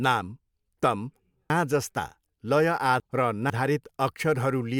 नाम, तम र ना जस्ता लय आधारित अक्षरहरू